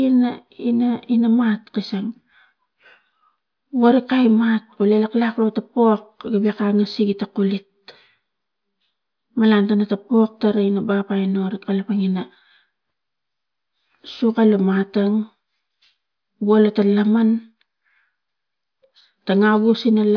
ina ina mat kasang worikai mat laklo ta po iweka angasik ita kulit malang lo ta pok tari ina bap aino kalapang ina sok alu matang wolita laman ta ngavus ina